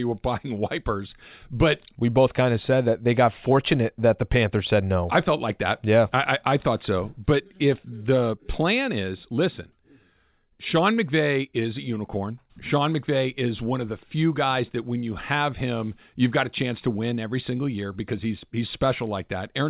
you buying wipers? But we both kind of said that they got fortunate that the Panthers said no. I felt like that. Yeah. I, I, I thought so. But if the plan is listen, Sean McVay is a unicorn. Sean McVay is one of the few guys that when you have him, you've got a chance to win every single year because he's he's special like that. Aaron